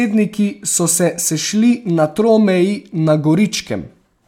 Predsedniki so se sešli na tromeji na Goričkem.